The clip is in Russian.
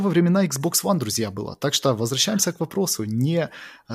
во времена Xbox One, друзья, было. Так что возвращаемся к вопросу. Не,